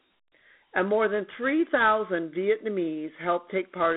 and more than 3,000 Vietnamese helped take part